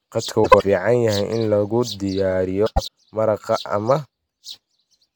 Khadka waa fiican yahay in lagu diyaariyo maraq ama